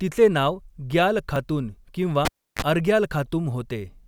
तिचे नाव ग्याल खातून किंवा अर्ग्याल खातूम होते.